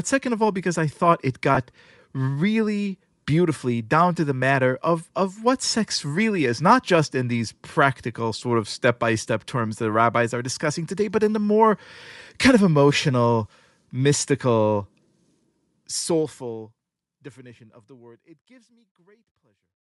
second of all, because I thought it got really beautifully down to the matter of, of what sex really is, not just in these practical, sort of step by step terms that rabbis are discussing today, but in the more kind of emotional, mystical, soulful definition of the word, it gives me great pleasure